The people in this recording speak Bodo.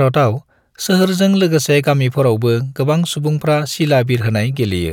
भारतआव, सोहोरजों लोगोसे गामिफोरावबो गोबां सुबुंफ्रा सिला बिरहोनाय गेलेयो।